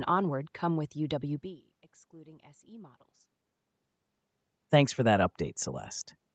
onward come with UWB, excluding SE models. Thanks for that update, Celeste.